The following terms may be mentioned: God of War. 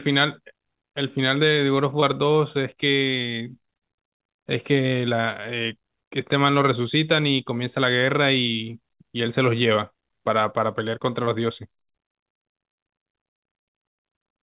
final, el final de, de God of War dos es que, es que la, eh, que este man lo resucitan y comienza la guerra y, y él se los lleva para, para pelear contra los dioses,